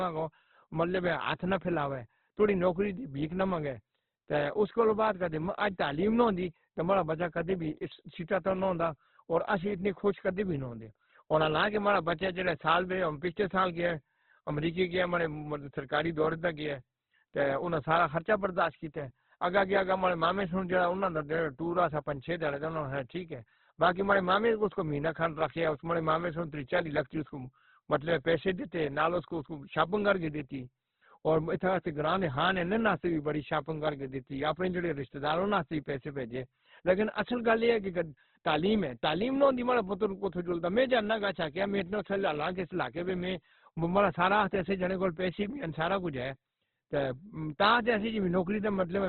اگے مطلب ہتھ نہ پھیلاؤے۔ تھوڑی نوکری دی بھیک نہ مانگے۔ اس دے بعد تو۔ اج تعلیم نہ ہندی تو ہمارا بچہ کدی وی اس حالت تو نہ ہندا۔ تے اسی ایں خوش کدی وی نہ ہندے۔ انہاں لوکاں دے وڈے بچے جو سال وچ پچھلے سال گئے، امریکہ گئے، مگر سرکاری دورے تے گئے تو انہاں دا سارا خرچہ برداشت کردے آگے آگے آگے ماما سن۔ ٹور تے چھڈ ٹھیک اے، باقی میرے ماما اسنوں مہینہ کھان رکھن اس وچ ماما توں تریچالیس لکھ۔ اسنوں مطلب پیسے دیندے۔ نال۔ اسنوں۔ اسنوں شاپن گرگ دیندی تے گرانڈ ہانی ناں توں وی وڈی شاپن گرمی دیندی اپنے رشتے داراں ناں توں پیسے بھیجن۔ لیکن اصل گل اے کہ تعلیم اے، تعلیم نہ ہندی میرا پتر کوں تو میں چینہ دا چھا کے میں ایں کھیلا کے وی میں۔ میرا سارا تیسے جنے گول پیسے سارا کجھ اے تا تا تو ایسی نوکری تو مطلب اے